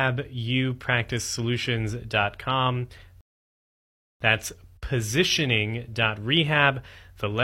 positioning.rehabupracticesolutions.com. That's positioning.rehab, the letter